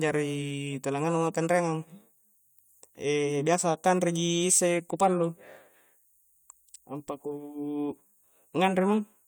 jari tala ngallema kanreangang biasa kanreji isse ku pallu nampa ku nganre ma,